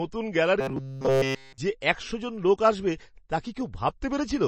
নতুন গ্যালারির উদ্বোধনে যে একশো জন লোক আসবে তা কি কেউ ভাবতে পেরেছিল?